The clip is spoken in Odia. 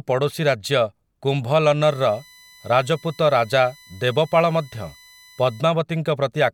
ପଡ଼ୋଶୀ ରାଜ୍ୟ କୁମ୍ଭଲନର୍‌ର ରାଜପୁତ ରାଜା ଦେବପାଳ ମଧ୍ୟ ପଦ୍ମାବତୀଙ୍କ ପ୍ରତି